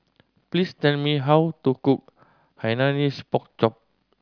please tell me how to cook Hainanese Pork Chop